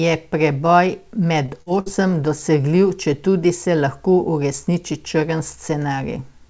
je preboj med osem dosegljiv, četudi se lahko uresniči črn scenarij.